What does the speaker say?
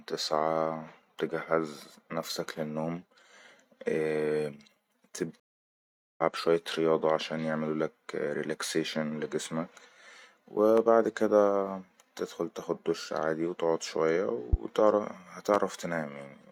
او تسعه تجهز نفسك للنوم تبتدي تلعب شوية رياضة عشان يعمل لك ريالكسيشن لجسمك وبعد كده تدخل تاخد دوش عادي وتقعد شوية وتعر-تعرف ف تنام يعني